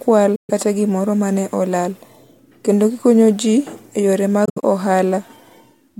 okwal kata gimoro mayande olal. Kendo gikonyoji eyore mag ohala,